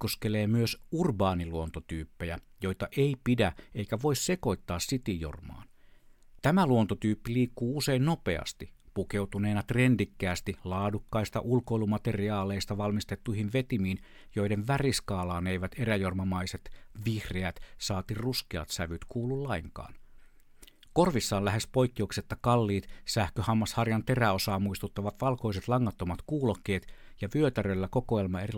liikuskelee myös urbaaniluontotyyppejä, joita ei pidä eikä voi sekoittaa sitijormaan. Tämä luontotyyppi liikkuu usein nopeasti, pukeutuneena trendikkäästi laadukkaista ulkoilumateriaaleista valmistettuihin vetimiin, joiden väriskaalaan eivät eräjormamaiset, vihreät saati ruskeat sävyt kuulu lainkaan – Korvissa on lähes poikkeuksetta kalliit, sähköhammasharjan teräosaa muistuttavat valkoiset langattomat kuulokkeet ja vyötäröllä kokoelma